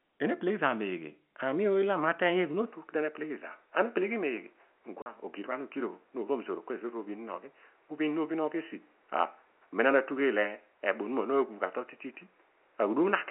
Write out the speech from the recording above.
Eena nepeleghi zani meeghe, ami ooy lo nateiy eghumotu, ana peleghi meeghe? Nooruom zoor mobhin onuma oghitesi, amem ana tugheel ehn, eḇa onuma narol tititi, aghudum na ke.